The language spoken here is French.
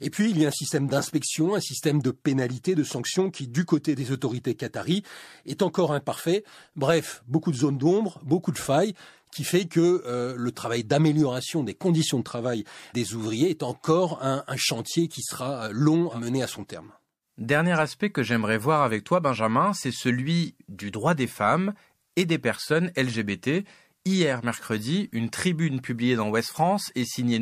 Et puis, il y a un système d'inspection, un système de pénalité, de sanctions qui, du côté des autorités qataries, est encore imparfait. Bref, beaucoup de zones d'ombre, beaucoup de failles qui fait que euh, le travail d'amélioration des conditions de travail des ouvriers est encore un, un chantier qui sera euh, long à mener à son terme. Dernier aspect que j'aimerais voir avec toi, Benjamin, c'est celui du droit des femmes et des personnes LGBT. Hier mercredi, une tribune publiée dans Ouest France et signée